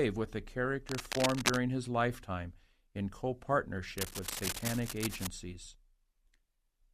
with the character formed during his lifetime in co partnership with satanic agencies.